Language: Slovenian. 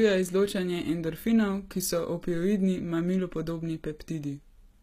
izločanje endorfinov, ki so opioidni, mamilu podobni peptidi.